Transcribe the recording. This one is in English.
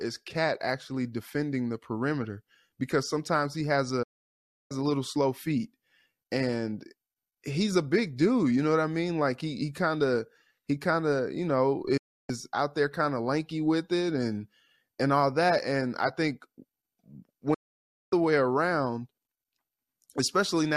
is KAT actually defending the perimeter because sometimes he has a a little slow feet and he's a big dude. You know what I mean? Like he he kind of he kind of you know is is out there kind of lanky with it and and all that. And I think when way around, especially now